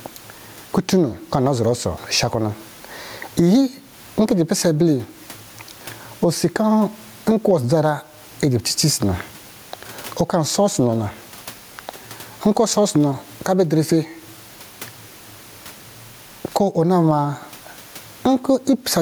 kutu nnɛ kɔ̄ an na zɔrɔ ɔsha kɔ̄ na, iyi nkɔ̄ iwɔ csɔ̄ dza nyinyra yi cici ɔsɔ̄ nɔ ɔ ka shɔ ɔsɔ̄ na, nkɔ̄ ɔ shɔ ɔsɔ nɔ ka bɛ drɛ ife kɔ̄ ɔ na maa, nkɔ̄ isalo.